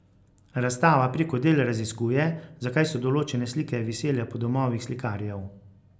Razstava preko del raziskuje, zakaj so določene slike visele po domovih slikarjev.